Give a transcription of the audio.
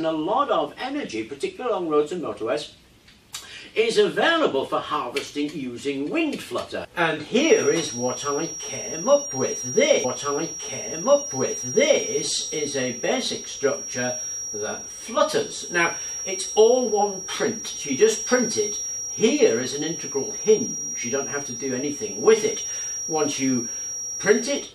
and a lot of energy, particularly along roads and motorways, is available for harvesting using wind flutter. And here is what I came up with. This is a basic structure that flutters. Now, it's all one print, so you just print it. Here is an integral hinge, you don't have to do anything with it. Once you print it